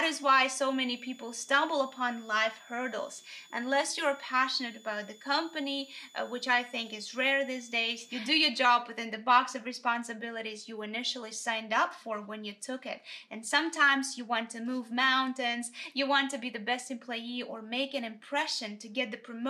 is why so many people stumble upon life hurdles. Unless you're passionate about the company, uh, which I think is rare these days. You do your job within the box of responsibilities you initially signed up for when you took it. And sometimes you want to move mountains, you want to be the best employee or make an impression to get the